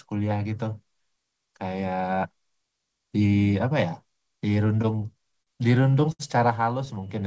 kuliah gitu. Kayak di apa ya dirundung dirundung secara halus mungkin